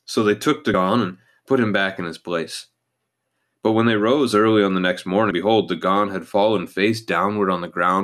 So they took Dagon and put him back in his place. But when they rose early on the next morning, behold, Dagon had fallen face downward on the ground